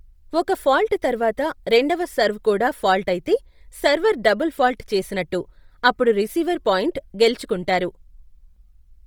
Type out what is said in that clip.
ఒక ఫాల్ట్ తర్వాత, రెండవ సర్వ్ కూడా ఫాల్ట్ అయితే, సర్వర్ డబుల్ ఫాల్ట్ చేసినట్టు, అప్పుడు రిసీవర్ పాయింట్ గెలుచుకుంటారు.